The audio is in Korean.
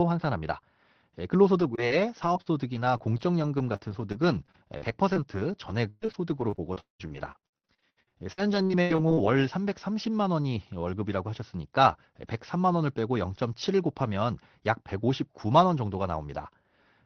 환산합니다. 예, 근로소득 외에 사업소득이나 공적연금 같은 소득은 100% 예, 전액을 소득으로 보고 더해줍니다. 사연자님의 경우 월 330만 원이 월급이라고 하셨으니까 103만 원을 빼고 0.7을 곱하면 약 159만 원 정도가 나옵니다.